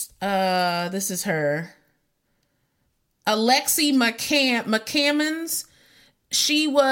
uh this is her alexi McCam- mccammons she was